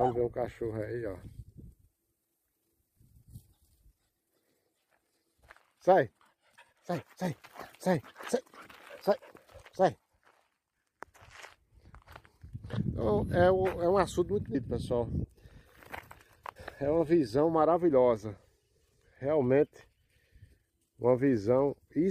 vamos ver um cachorro aí, ó. Sai! Sai, sai, sai, sai, sai, sai. Então, é, um, é um assunto muito bonito, pessoal. É uma visão maravilhosa. Realmente, uma visão